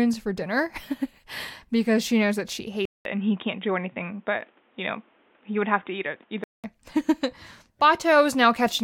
for dinner because she knows that she hates it and he can't do anything. But you know, he would have to eat it either way. Bato is now catching